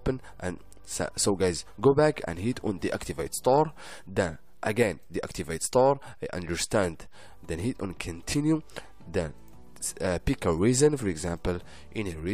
open and so, guys go back and hit on deactivate store then again deactivate store i understand then hit on continue then uh, pick a reason for example any